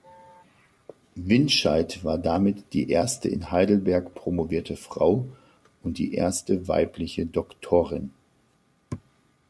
Windscheid war damit die erste in Heidelberg promovierte Frau und die erste weibliche Dr.